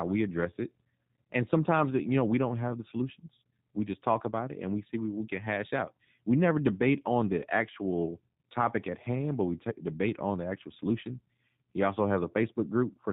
we address it. And sometimes, it, you know, we don't have the solutions. We just talk about it and we see what we can hash out. We never debate on the actual topic at hand, but we t- debate on the actual solution. He also has a Facebook group for